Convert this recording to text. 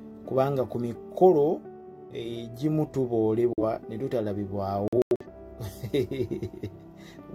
kubanga ku mikolo egimu eh, tuboolebwa ne tutalabibwawo